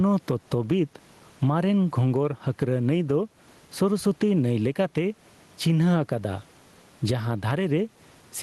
ᱛᱚᱛᱛᱚᱵᱤᱫᱽ ᱢᱟᱨᱮᱱ ᱜᱷᱚᱸᱜᱚᱨᱼᱦᱟᱠᱨᱟ ᱱᱟᱹᱭ ᱫᱚ ᱥᱚᱨᱚᱥᱚᱛᱤ ᱱᱟᱹᱭ ᱞᱮᱠᱟᱛᱮ ᱪᱤᱱᱦᱟ ᱟᱠᱟᱫᱟ, ᱡᱟᱦᱟᱸ ᱫᱷᱟᱨᱮᱨᱮ